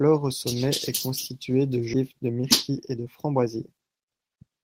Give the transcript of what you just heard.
flore au sommet est constituée de genêts purgatifs, de myrtilles, et de framboisiers.